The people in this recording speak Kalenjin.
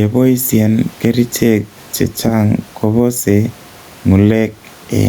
ngepoisyen kericheg chechang kobosee ng'uleg